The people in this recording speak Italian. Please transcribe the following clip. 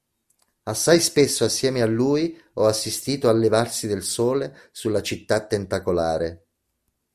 Assai spesso assieme a lui ho assistito al levarsi del sole sulla città tentacolare.